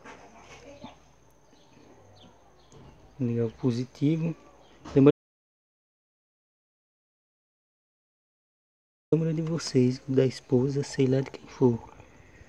ligar o positivo lembrando câmera de vocês ou da esposa sei lá de quem for